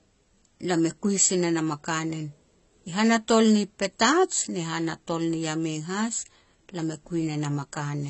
lam kui si ne nam a kanen i han a tol ni Petats ni han a tol ni Yameng has, lam e kui ne nam a kanen.